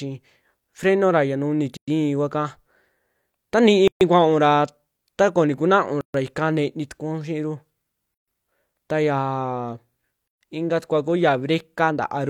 chii, freno ra xaa nuni tii kua kaa, taa ni'i kuaun ra takoo nikunaun ra ika ntenitukun xiiru, ta yaa ikatukua ku yaa breca ntaaru